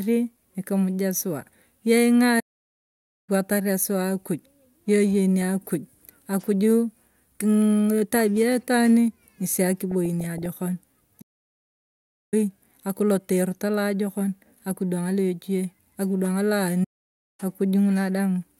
nikimuja suwa iyong ing’ari nikipwataria suwa akuj iyong iyeni akuj, akuju kina ii etabia aitani ng’esi akiboi niajokon akiboi, akilot alorot aloajokon, akidwana la ejie, akidiuang la akuj ng’una daang